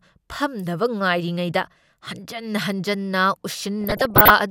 ꯐꯝꯅꯕ ꯉꯥꯏꯔꯤꯉꯩꯗ, ꯍꯟꯖꯟ ꯍꯟꯖꯟꯅ ꯎꯁꯤꯟꯅꯗꯕ